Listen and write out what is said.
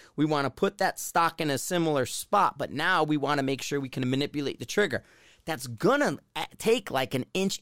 We want to put that stock in a similar spot, but now we want to make sure we can manipulate the trigger. That's gonna uh, take like an inch,